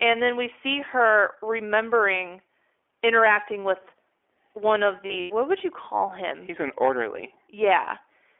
And then we see her remembering interacting with one of the what would you call him? He's an orderly. Yeah,